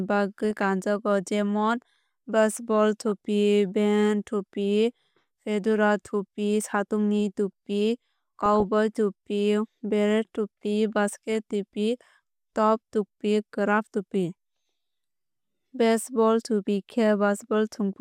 bagwui kanjago jemon baseball tupi beane tupi fedora tupi satung ni tupi cowboy tupi beret tupi bucket tipi top tupi kwrak tupi. Baseball tupi khe baseball thwngfru